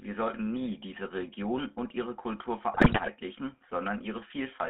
Wir sollten nie diese Regionen und ihre Kultur vereinheitlichen, sondern ihre Vielfalt